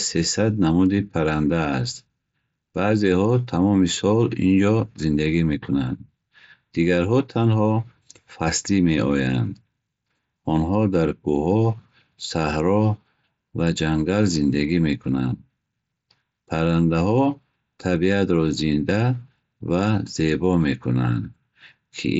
сесад намуди парранда ҳаст. Баъзеҳо тамоми сол дар инҷо зиндагӣ мекунанд. Дигарҳо танҳо фаслӣ меоянд. Онҳо дар кӯҳҳо, саҳро ва ҷангал зиндагӣ мекунанд. Паррандаҳо табиатро зинда ва зебо мекунанд, ки